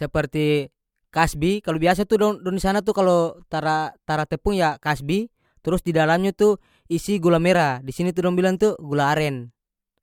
seperti kasbi kalu biasa tu dong- dong di sana tu kalo tara- tara tepung ya kasbi trus di dalamnya tu isi gula mera di sini tu dong bilang tu gula aren